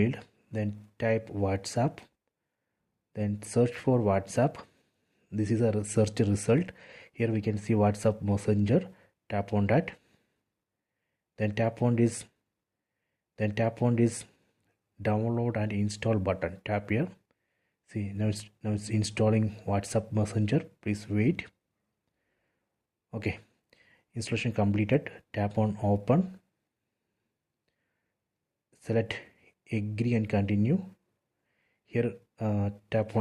Then type WhatsApp. Then search for WhatsApp. This is a search result. Here we can see WhatsApp Messenger. Tap on that. Then tap on this download and install button. Tap here see now it's now it's installing whatsapp messenger please wait okay installation completed tap on open select agree and continue here uh, tap